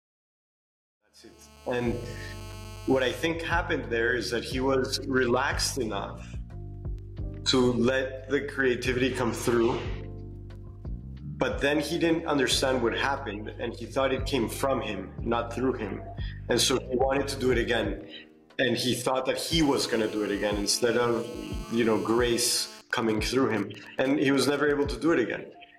created one song and that's it and what I think happened there is that he was relaxed enough to let the creativity come through. But then he didn't understand what happened and he thought it came from him, not through him. And so he wanted to do it again. And he thought that he was going to do it again instead of, you know, grace coming through him. And he was never able to do it again.